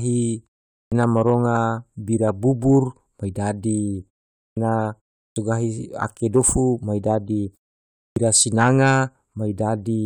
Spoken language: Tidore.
ena ma ronga bira bubur mai dadi ena so gahi ake dofu mai dadi bira sinanga mai dadi